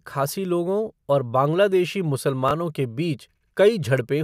खासी लोगों और बांग्लादेशी मुसलमानों के बीच कई झड़पें